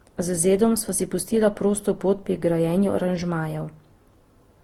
Z Zedom sva si pustila prosto pot pri grajenju aranžmajev.